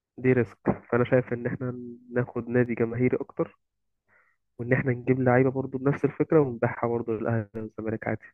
دي ريسك فانا شايف ان احنا ناخد نادي جماهيري اكتر وان احنا نجيب لعيبه برضو بنفس الفكره ونبيعها برضو للاهلي والزمالك عادي